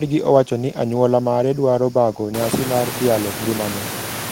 owacho ni anyuola mare dwaro bago nyasi mar dhialo ngimane.